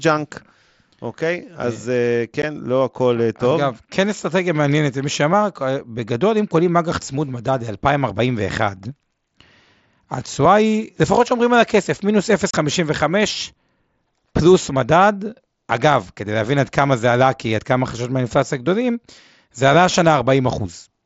ג'אנק. אוקיי? אז אה, כן, לא הכל אה, טוב. אגב, כן אסטרטגיה מעניינת, למי שאמר, בגדול, אם קונים אג"ח צמוד מדד ל-2041, התשואה היא, לפחות שומרים על הכסף, מינוס 0.55 פלוס מדד. אגב, כדי להבין עד כמה זה עלה, כי עד כמה חששות מהאינפלציה גדולים, זה עלה השנה 40 אחוז.